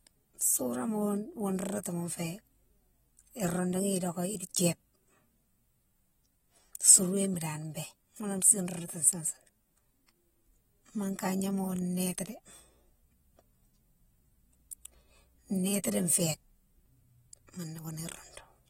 souroma ghounne, ghounne roudoutouma fé, iroudoughi, idokéghi di thiébe, sourwéne dane mbé ghounne roudoutou sousoune. Mankagno ma ghounne néti dé, néti di féke ghounné wounne roudou.